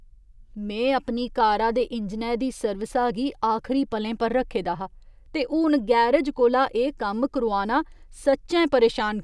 में अपनी कारा दे इंजनै दी सर्विसा गी आखरी पलें पर रक्खे दा हा , ते हून गैरज कोला एह् कम्म करोआना सच्चैं परेशान